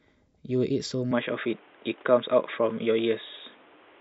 you will eat so much of it it comes out from your ears